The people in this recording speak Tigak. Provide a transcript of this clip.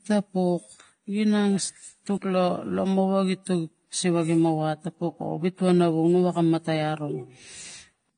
etepuk gi nang stu tuk lo lomava gituk siva gi mova atapuk lo vitua noung i waka matai aro.